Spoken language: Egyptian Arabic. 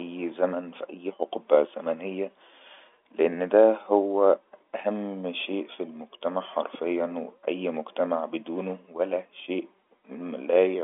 أي زمن في أي حقبة زمنية لأن دا هو أهم شيء في المجتمع حرفيانو أي مجتمع بدونه ولا شيء ما